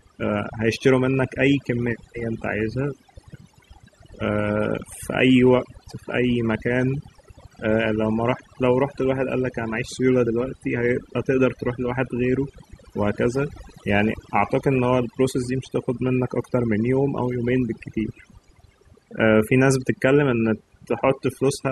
آه، هيشتروا منك أي كمية أنت عايزها آه، في أي وقت في أي مكان آه، لو ما رحت لو رحت لواحد قال لك أنا معيش سيولة دلوقتي هي- هتقدر تروح لواحد غيره وهكذا يعني أعتقد إن هو البروسيس دي مش تاخد منك أكتر من يوم أو يومين بالكتير آه، في ناس بتتكلم ان تحط فلوسها